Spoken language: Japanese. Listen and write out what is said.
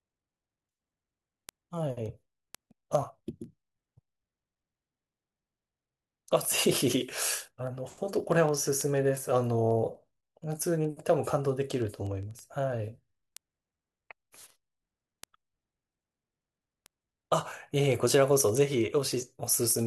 はい。あ、あ、ぜひ、あの、本当これはおすすめです。あの、普通に多分感動できると思います。はい。あ、いえいえ、こちらこそぜひおし、おすす